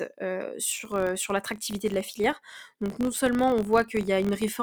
euh, sur, sur l'attractivité de la filière. Donc non seulement on voit qu'il y a une réforme